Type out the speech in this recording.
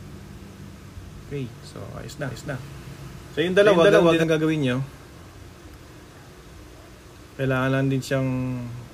okay so ayos na so yung dalawa ganun din ang gagawin nyo kailangan lang din siyang